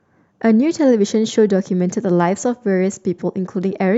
a new television show documented the lives of various people including Eric